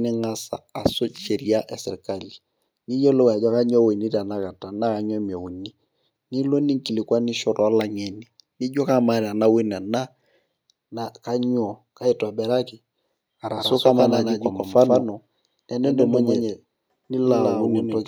ningas asuj Sheria esirkali. niyiolou ajo kainyioo euni tenaa kainyioo meuini. nilo ninkilikuanisho too lang'eni, ama tenanu ena kainyioo, kaitobiraki. arashu kamaa naji Kwa mfano enidumunye nilo aun entoki